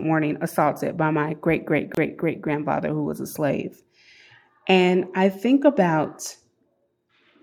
warning, assaulted by my great, great, great, great grandfather, who was a slave. And I think about